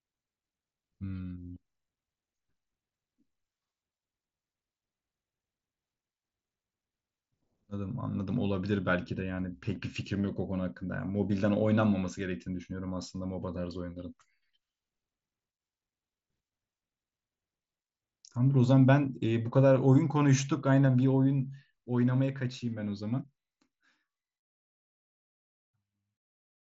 Hmm, anladım anladım olabilir belki de yani pek bir fikrim yok o konu hakkında. Yani mobilden oynanmaması gerektiğini düşünüyorum aslında MOBA tarzı oyunların. Tamamdır o zaman ben e, bu kadar oyun konuştuk. Aynen bir oyun oynamaya kaçayım ben o zaman. Tamam,